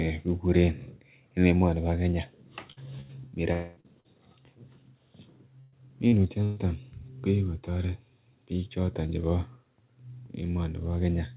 kikuren en emoni bo Kenya miraa. Minutyoniton ko kikotoret bik choton chebo emoni bo Kenya